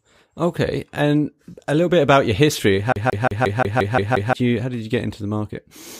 Okay, and a little bit about your history. How did you how did you get into the market?